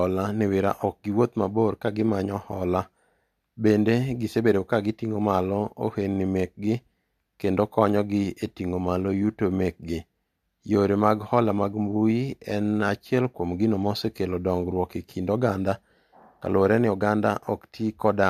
hola niwira ok giwuoth mabor kagimanyo hola. Bende gisebedo kagiting'o malo ohendni mekgi kendo konyo gi e ting'o malo yudo mekgi. Yore mag hola mag mbui en achiel kuom gino mosekelo dongruok e kind oganda kalure ni oganda ok ti koda